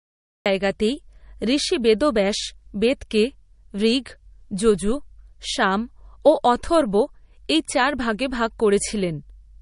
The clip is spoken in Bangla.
জায়গাতেই ঋষি বেদব্যাস বেদকে ঋগ, যজুঃ, সাম ও অথর্ব এই চার ভাগে ভাগ করেছিলেন।